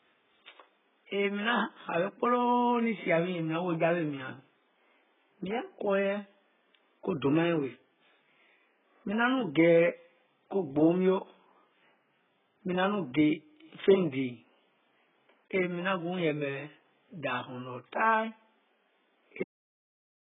yèè mìŋ naŋ hawe kpoloo yèè mìŋ naŋ wòò jawèim mìàŋ, mìŋ kɔɔyɛ ko dòmaìŋ weè, mìŋ naŋ nɔŋ gɛ̀ɛ̀ ko gboo mio, mìŋ naŋ nɔŋ gè feìŋ dìì, yèè mìŋ naŋ guùŋ yɛ̀mɛ̀ dȧȧ hɔ̀nɔ̀ɔ̀ taai e